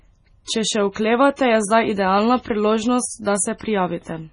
Če še oklevate, je zdaj idealna priložnost, da se prijavite.